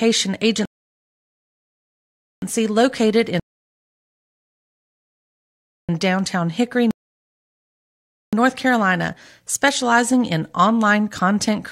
agency located in downtown Hickory, North Carolina, specializing in online content